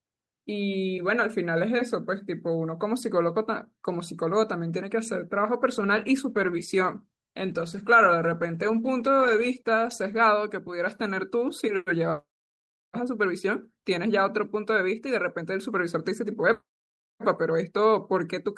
Y bueno, al final es eso, pues, tipo, uno como psicólogo, ta- como psicólogo también tiene que hacer trabajo personal y supervisión. Entonces, claro, de repente un punto de vista sesgado que pudieras tener tú, si lo llevas a supervisión, tienes ya otro punto de vista y de repente el supervisor te dice, tipo, "Epa, pero esto, ¿por qué tú